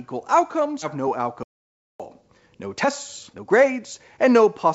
unequal outcomes have no outcomes all no tests, no grades, and no